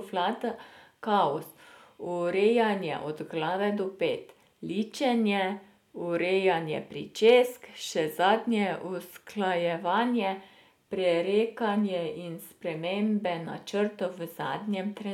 vlada kaos, urejanje od glave do pet, ličenje, urejanje pričesk, še zadnje usklajevanje, prerekanje in spremembe načrtov v zadnjem